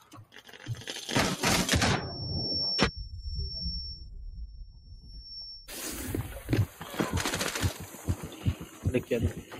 A la izquierda.